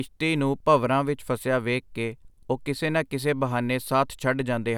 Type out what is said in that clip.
ਕਿਸ਼ਤੀ ਨੂੰ ਭੰਵਰਾਂ ਵਿਚ ਫਸਿਆ ਵੇਖ ਕੇ ਉਹ ਕਿਸੇ ਨਾ ਕਿਸੇ ਬਹਾਨੇ ਸਾਥ ਛੱਡ ਜਾਂਦੇ